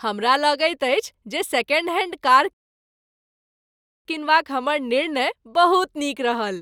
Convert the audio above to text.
हमरा लगैत अछि जे सेकेंड हैंड कार किनबाक हमर निर्णय बहुत नीक रहल।